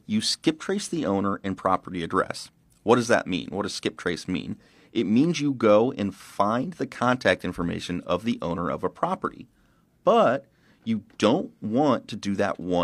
You skip trace the owner and property address. What does that mean? What does skip trace mean? It means you go and find the contact information of the owner of a property. But you don't want to do that one